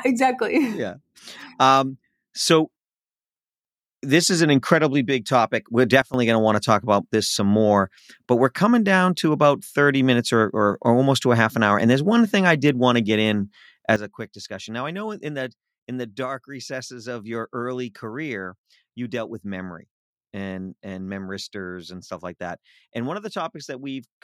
exactly. Yeah. Um, so this is an incredibly big topic. We're definitely going to want to talk about this some more, but we're coming down to about 30 minutes or, or, or almost to a half an hour. And there's one thing I did want to get in as a quick discussion. Now, I know in the in the dark recesses of your early career, you dealt with memory and and memristors and stuff like that. And one of the topics that we've